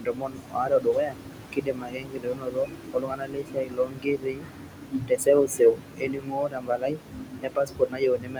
tomon o are o dukuya, kidim atii enkikenare o ltunganak lesiai loo ntekei te seusewe ening'uno te mpalai epassport nayieuni